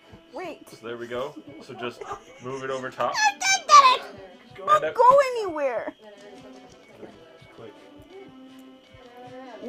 Wait. So there we go. So just move it over top. I did it. Go won't go anywhere. Click.